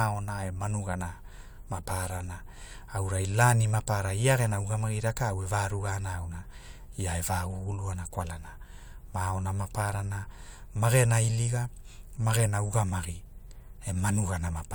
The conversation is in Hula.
maauna e ma nugana, map aranana aurai lani maparara ia gena ugamagu rakau e va rugana auna, ia e va guguluana kwalana, iliga, magene ugamagi, e ma nugana mapara,